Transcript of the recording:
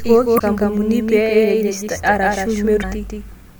Eikooki nkampunini pee eirejista arashu metum naati